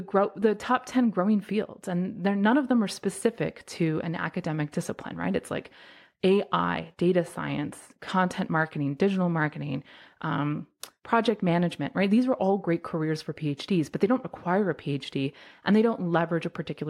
grow the top 10 growing fields and they're none of them are specific to an academic discipline right it's like AI, data science, content marketing, digital marketing, um, project management, right? These are all great careers for PhDs, but they don't require a PhD and they don't leverage a particular